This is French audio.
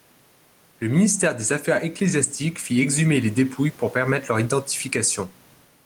Le Ministre des affaires ecclésiastiques fit exhumer les dépouilles pour permettre leur identification.